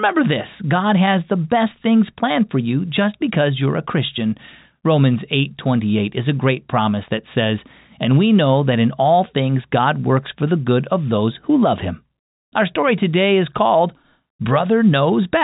remember this God has the best things planned for you just because you're a Christian. Romans 8:28 is a great promise that says, "And we know that in all things God works for the good of those who love him." Our story today is called Brother Knows